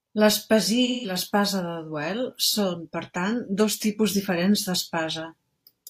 L'espasí l'espasa de duel són, per tant, dos tipus diferents d'espasa.